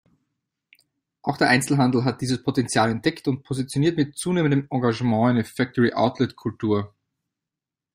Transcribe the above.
Auch der Einzelhandel hat dieses Potenzial entdeckt und positioniert mit zunehmendem Engagement eine Factory-Outlet-„Kultur“.